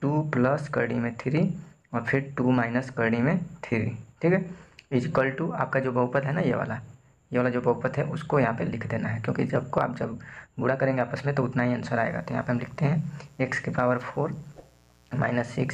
two plus कड़ी में three और फिर टू माइनस कड़ी में थ्री ठीक है इजकल टू आपका जो बहुपत है ना ये वाला ये वाला जो बहुपत है उसको यहाँ पे लिख देना है क्योंकि जब को आप जब बुरा करेंगे आपस में तो उतना ही आंसर आएगा तो यहाँ पे हम लिखते हैं एक्स के पावर फोर माइनस सिक्स